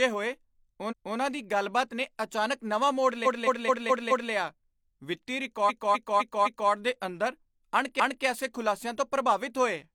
ਹੋਏ, ਉਨ੍ਹਾਂ ਦੀ ਗੱਲਬਾਤ ਨੇ ਅਚਾਨਕ ਨਵਾਂ ਮੋੜ ਲਿਆ, ਵਿੱਤੀ ਰਿਕਾਰਡ ਦੇ ਅੰਦਰ ਅਣਕਿਆਸੇ ਖ਼ੁਲਾਸਿਆਂ ਤੋਂ ਪ੍ਰਭਾਵਿਤ ਹੋਏ।